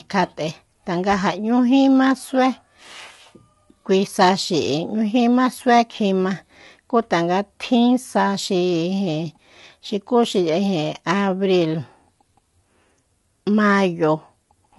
kjat’e tanga ja ‘ñujimá sué kui sa xi’i ‘nújima sue kjima kú tanga tjin sa xiijin ukú xi ijin abril mayo